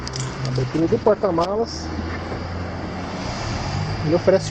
abertura do porta-malas. Ele oferece